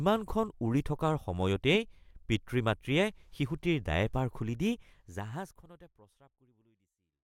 বিমানখন উৰি থকাৰ সময়তেই পিতৃ-মাতৃয়ে শিশুটিৰ ডায়েপাৰ খুলি দি জাহাজখনতে প্ৰস্ৰাৱ কৰিবলৈ দিছিল